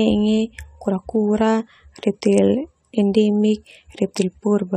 menge, kura-kura, reptil endemik, reptil purba.